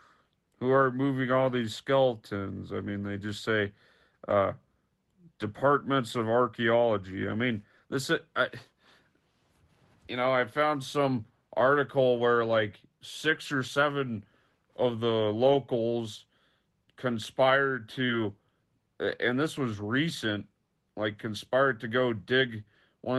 who are moving all these skeletons? I mean, they just say uh, departments of archaeology. I mean, this uh, I, you know, I found some article where like six or seven of the locals conspired to uh, and this was recent like conspired to go dig one